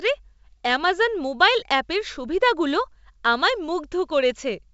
Amazon mobile অ্যাপের সুবিধাগুলো আমায় মুগ্ধ করেছে।